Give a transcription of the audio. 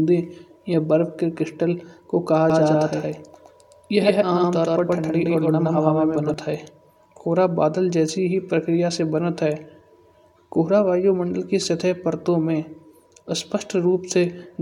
बूँदे यह बर्फ के क्रिस्टल को कहा जाता है। यह आमतौर पर ठंडी और नमक है और बादल जैसी ही प्रकृति से बनत है। किस सतह पार्टन में स्पष्ट रूप से